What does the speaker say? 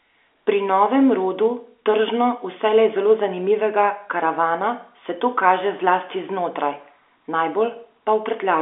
Pri novem rodu tržno vselej zelo zanimivega karavana se to kaže zlasti znotraj, najbolj pa v